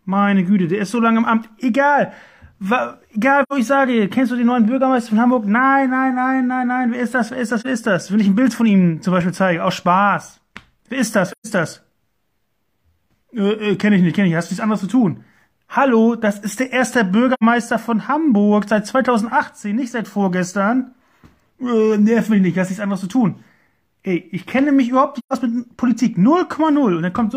meine Güte, der ist so lange im Amt. Egal, wa, egal, ich sage, kennst du den neuen Bürgermeister von Hamburg? Nein, nein, nein, nein, nein. Wer ist das? Wer ist das? Wer ist das? Will ich ein Bild von ihm zum Beispiel zeigen? aus Spaß. Wer ist das? ist das? Äh, äh, kenne ich nicht, kenn ich. Hast du nichts anderes zu tun? Hallo, das ist der erste Bürgermeister von Hamburg seit 2018, nicht seit vorgestern. Äh, nerv mich nicht, lass nichts anderes zu tun. Ey, ich kenne mich überhaupt aus mit Politik. 0,0. Und dann kommt so